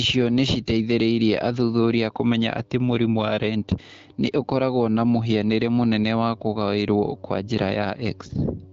icio nĩ ciateithirie athuthuria kũmenya atĩ mũrimũ wa Rett nĩ ũkoragwo na mũhianĩre mũnene wa kũgaĩrũo na njĩra ya X.